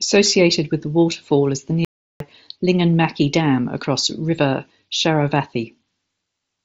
Associated with the waterfall is the nearby Linganmakki Dam across river Sharavathi.